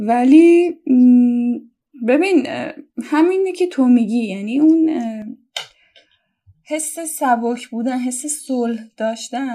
ولی ببین همینه که تو میگی یعنی اون حس سبک بودن حس صلح داشتن